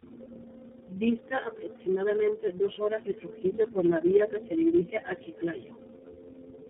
Dista aproximadamente dos horas de Trujillo por la vía que se dirige a Chiclayo.